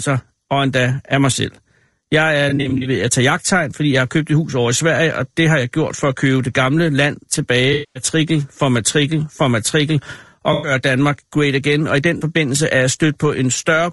altså, og endda af mig selv. Jeg er nemlig ved at tage jagttegn, fordi jeg har købt et hus over i Sverige, og det har jeg gjort for at købe det gamle land tilbage, matrikel for matrikel for matrikel, og gøre Danmark great again. Og i den forbindelse er jeg stødt på en større